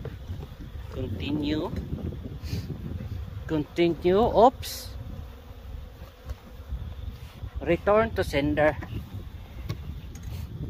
continue continue oops return to sender